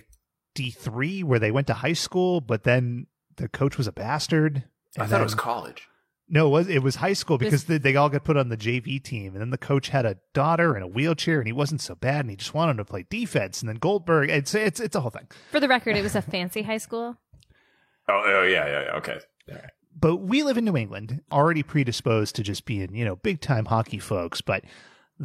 D3 where they went to high school, but then the coach was a bastard. I thought then, it was college. No, it was, it was high school because they, they, all got put on the JV team. And then the coach had a daughter in a wheelchair and he wasn't so bad and he just wanted to play defense. And then Goldberg, it's, it's, it's a whole thing. For the record, it was a fancy high school. Oh, oh yeah, yeah, yeah. Okay. All right. But we live in New England, already predisposed to just being, you know, big time hockey folks. But the